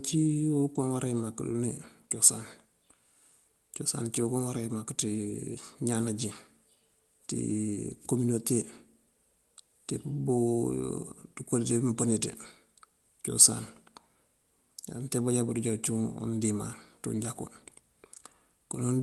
ací koo uwará wí mak rune. Cosan ací koo uwará wí mak ţí ñaan najín ţí komunote ţí tënko ţí pëni ţí. Cosan mante bajá bunjá cíwun undiman ţí unjakú. Kon